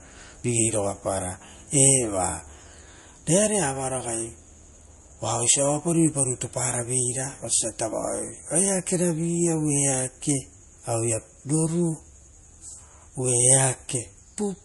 vigeirogapara va, rearea vao ragai oaoisio pa ruipa rutu paravera ora eakeravi ora eake aue roru oo eake pupii